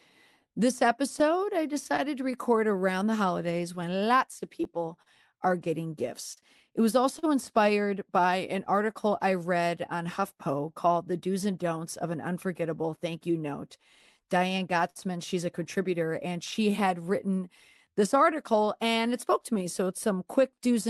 This episode, I decided to record around the holidays when lots of people are getting gifts. It was also inspired by an article I read on HuffPo called The Do's and Don'ts of an Unforgettable Thank You Note. Diane Gottsman, she's a contributor, and she had written this article and it spoke to me. So it's some quick do's